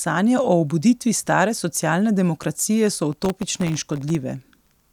Sanje o obuditvi stare socialne demokracije so utopične in škodljive.